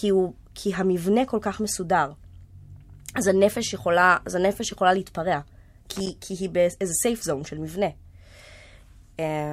כי, הוא, כי המבנה כל כך מסודר. אז הנפש יכולה, אז הנפש יכולה להתפרע, כי, כי היא באיזה סייף זון של מבנה.